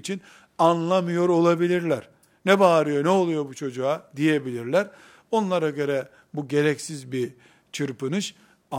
için anlamıyor olabilirler. Ne bağırıyor, ne oluyor bu çocuğa diyebilirler. Onlara göre bu gereksiz bir çırpınış